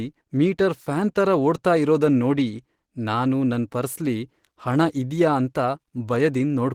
Metre fan ತರ ಓಡ್ತಾ ಇರೋದನ್ ನೋಡಿ . ನಾನು ನನ್ ಪರ್ಸ್ಲಿ ಹಣ ಇದ್ಯಾ ಅಂತ ಬಯದಿಂದ್